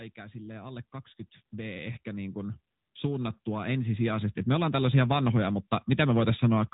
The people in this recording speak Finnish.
alaikäisille alle 20B ehkä niin kuin suunnattua ensisijaisesti? Et me ollaan tällaisia vanhoja, mutta mitä me voitaisiin sanoa